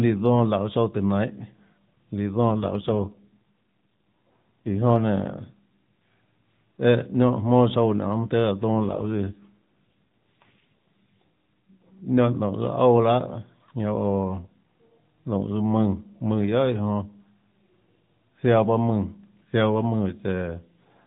líã donã lauê tsouã tùhå nainhå líã donã lauê tsouã iã jonã nénå éhã niónã jmónâ tsouã nionê mønâ tøhê áå donã lauê tsøã niónã noúnå tøã ouã lahâ ñanã ooå noúnå tsøã mùnã mùnã guiohà iã jonã ziaã bahâ mùnã ziaã bahâ mùnã este